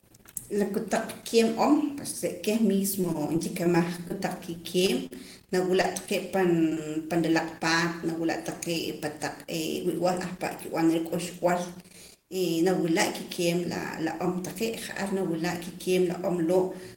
La kotaq rikeem om pues re' keh mismo nkikemaj qa kotaq kikeem nawila' taqee' pan relaq paat nawila' taqee' pataq wii'wal ahpa' nb'anara k'uxb'al nawila' kikeem la om taqee' ja'ar nawila' kikeem la om loo'